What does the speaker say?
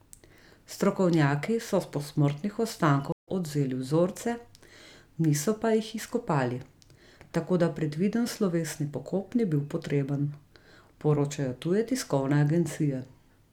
Strokovnjaki so s posmrtnih ostankov odvzeli vzorce, niso pa jih izkopali, tako da predviden slovesni pokop ni bil potreben, poročajo tuje tiskovne agencije.